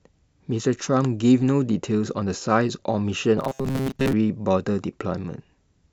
Mister Trump gave no details on the size or mission of A military border deployment